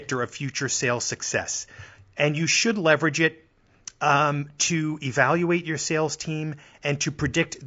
of future sales success. And you should leverage it um, to evaluate your sales team and to predict